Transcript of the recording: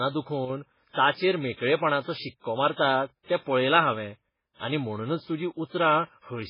दुखोवन ताचेर मेकळेपणाचो शिक्को मारतात तें पळयलां हांवें आनी म्हणूनच तुजीं उतरां